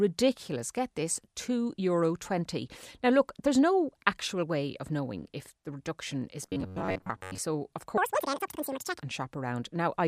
ridiculous, get this, two euro twenty. Now, look, there's no actual way of knowing if the reduction is being applied properly. So, of course, once again, it's up to the consumer to check and shop around. Now, I